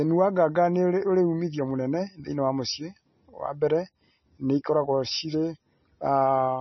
Ũrĩmi wa nganga nĩũríĩ ũrĩ ũmithio mũnene thĩiniĩ wa mũciĩ, wambere nĩikoragwo cirĩ,